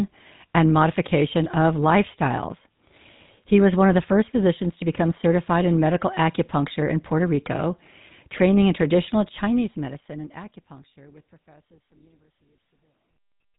and modification of lifestyles. He was one of the first physicians to become certified in medical acupuncture in Puerto Rico training in traditional Chinese medicine and acupuncture with professors from University of Seville.